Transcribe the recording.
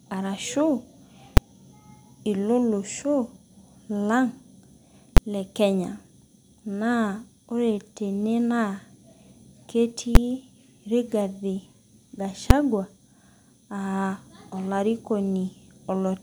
arshu le losho lang' le Kenya. Naa ore tene naa ketii Rigathi Gashagua aa olarikon lioti